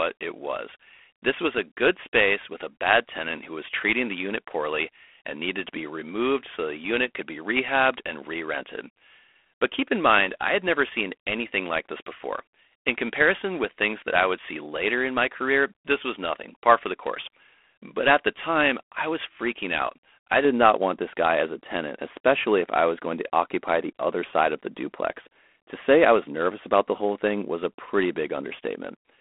it was. This was a good space with a bad tenant who was treating the unit poorly and needed to be removed so the unit could be rehabbed and re rented. But keep in mind, I had never seen anything like this before. In comparison with things that I would see later in my career, this was nothing, par for the course. But at the time, I was freaking out. I did not want this guy as a tenant, especially if I was going to occupy the other side of the duplex. To say I was nervous about the whole thing was a pretty big understatement.